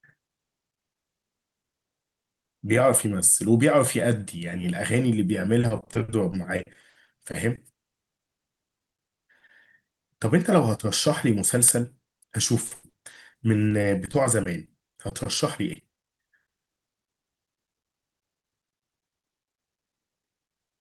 بيعرف يمثل وبيعرف يأدي يعني الأغاني اللي بيعملها بتضرب معاه فاهم طب أنت لو هترشح لي مسلسل هشوفه من آه، بتوع زمان هترشح لي إيه